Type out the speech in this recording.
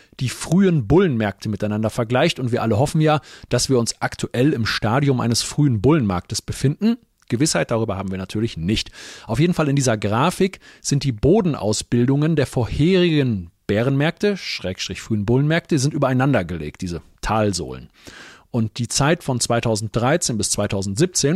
die frühen Bullenmärkte miteinander vergleicht. Und wir alle hoffen ja, dass wir uns aktuell im Stadium eines frühen Bullenmarktes befinden. Gewissheit darüber haben wir natürlich nicht. Auf jeden Fall in dieser Grafik sind die Bodenausbildungen der vorherigen Bärenmärkte, Schrägstrich frühen Bullenmärkte, sind übereinander gelegt, diese Talsohlen. Und die Zeit von 2013 bis 2017,